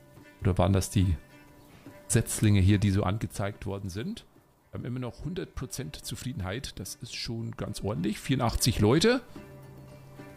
Oder waren das die Setzlinge hier, die so angezeigt worden sind? Wir haben immer noch 100% Zufriedenheit. Das ist schon ganz ordentlich. 84 Leute.